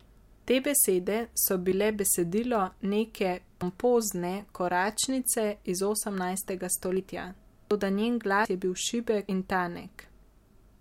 Te besede so bile besedilo neke pompozne koračnice iz osemnajstega stoletja, toda njen glas je bil šibek in tanek.